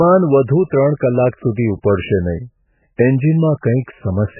વિમાન વધુ ત્રણ કલાક સુધી ઉપડશે નહીં. એન્જિનમાં કંઈક સમસ્યા